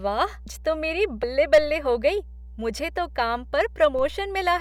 वाह, आज तो मेरी बल्ले बल्ले हो गई, मुझे तो काम पर प्रमोशन मिला